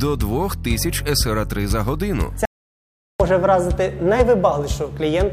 до 2000 SRA3 за годину. Ця може вразити найвибагливішого клієнта